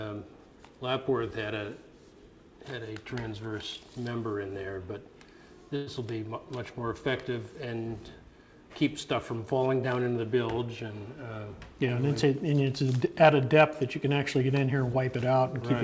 um, Lapworth had a had a transverse member in there, but this will be much more effective and keep stuff from falling down into the bilge and. Uh, Yeah, and it's, a- and it's a- at a depth that you can actually get in here and wipe it out and keep Right.